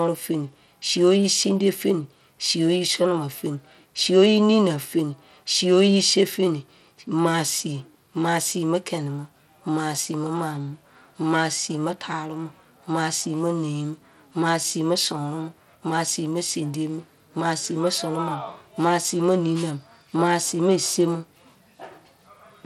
feni, sii oyi sindiye feni, sii oyi sonoma feni, sii oyi nina feni, sii oyi ise feni, maa sii maa sii mo keni mo, maa sii mo maamumo, maa sii mo taaru mo, maa sii mo nein mo, maa sii mo somion mo, maa sii mo sindiye mo, maa sii mo sono ma mo, maa sii mo nina mo, maa sii mo ise mo